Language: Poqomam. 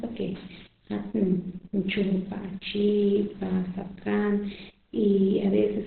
ke hat nchuhra pna achii' pan asakan y aveces